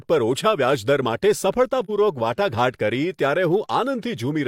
પર ઓછા વ્યાજ દર માટે સફળતાપૂર્વક વાટાઘાટ કરી, ત્યારે હું આનંદથી ઝૂમી